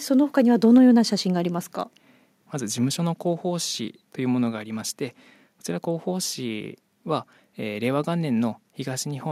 その他にはどのような写真がありますかまず事務所の広報誌というものがありましてこちら広報誌は、えー、令和元年の東日本